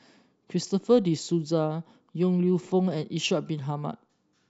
Christopher De Souza Yong Lew Foong and Ishak Bin Ahmad